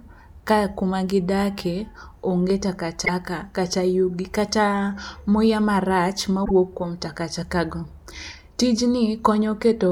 ka kuma gidake onge takataka kata yugi, kata muya marach moya kuom takataka go. Tijni konyo keto,